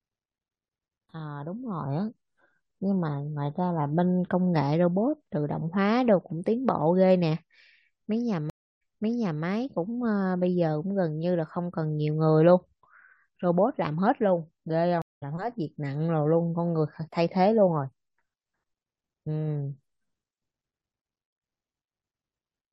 À, đúng rồi á. Nhưng mà ngoài ra là bên công nghệ robot tự động hóa đồ cũng tiến bộ ghê nè. Mấy nhà máy cũng à, bây giờ cũng gần như là không cần nhiều người luôn. Robot làm hết luôn. Ghê Làm hết việc nặng rồi luôn. Con người thay thế luôn rồi. Ừ.